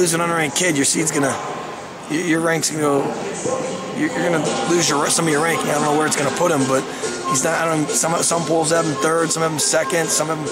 lose an unranked kid, your seed's gonna, your rank's gonna go you're, you're going to lose your some of your ranking. I don't know where it's going to put him, but he's not. I don't. Some some polls have him third, some of him second, some of him